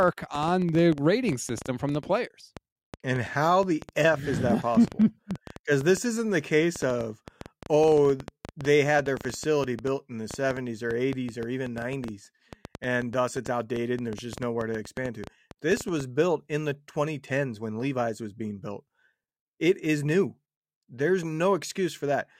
on the rating system from the players. And how the F is that possible? Because this isn't the case of, oh, they had their facility built in the 70s or 80s or even 90s and thus it's outdated and there's just nowhere to expand to. This was built in the 2010s when Levi's was being built. It is new. There's no excuse for that.